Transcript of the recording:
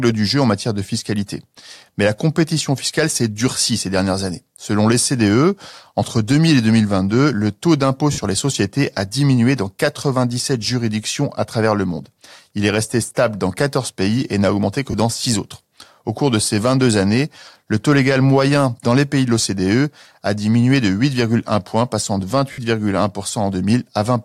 du jeu en matière de fiscalité. Mais la compétition fiscale s'est durcie ces dernières années. Selon les CDE, entre 2000 et 2022, le taux d'impôt sur les sociétés a diminué dans 97 juridictions à travers le monde. Il est resté stable dans 14 pays et n'a augmenté que dans 6 autres. Au cours de ces 22 années, le taux légal moyen dans les pays de l'OCDE a diminué de 8,1 points, passant de 28,1% en 2000 à 20%